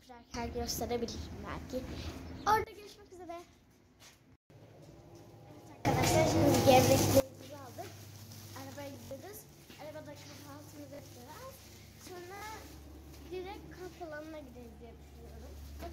kurarken gösterebilirim belki. Orada görüşmek üzere. Evet arkadaşlar şimdi gevreklerimizi aldık arabaya gidiyoruz. Arabada kahvaltımız yapacağız. Sonra direkt kamp alanına gideriz diye düşünüyorum.